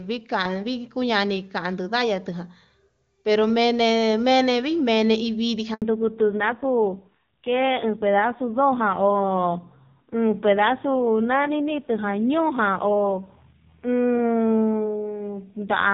vika vikuñani ka'a kan ya kan, pero mene mene vii mene vidii jan kunduu tunaku ke uu pedazo ndojan ndojan ho uun pedaxu uu nnini tuja ño'o jan ho ummm